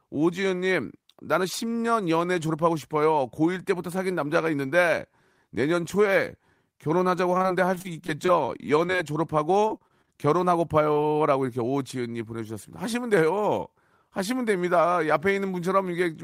오지은님, 나는 10년 연애 졸업하고 싶어요. 고1 때부터 사귄 남자가 있는데 내년 초에 결혼하자고 하는데 할 수 있겠죠? 연애 졸업하고 결혼하고파요. 라고 이렇게 오지은님 보내주셨습니다. 하시면 돼요. 하시면 됩니다. 옆에 있는 분처럼 이게